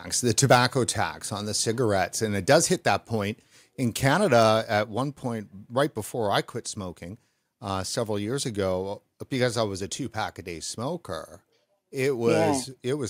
the tobacco tax on the cigarettes, and it does hit that point in Canada at one point right before I quit smoking uh, several years ago because I was a two pack a day smoker. It was yeah. it was